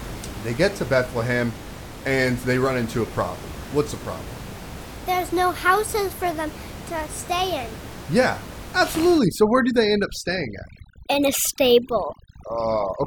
They get to Bethlehem and they run into a problem. What's the problem? There's no houses for them to stay in. Yeah, absolutely. So where do they end up staying at? In a stable. Oh, uh,